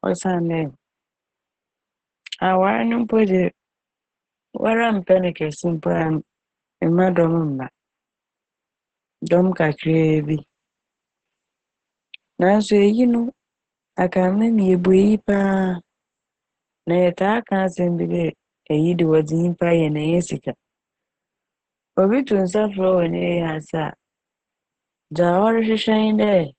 osiandɛ awar no mpo dze wara mmpɛ ne kɛse mpo a m- mma dɔm mmba dɔm kakraa bi naaso eyi no Akanman mu yebu eyi paa a na yɛtaa ka asɛm bi dɛ eyi de wɔdze nyimpa yɛ nnyɛ sika. Obi to nsa frɛ wo wɔ n'eyi ase a dza ɔrehwehwɛ nye dɛ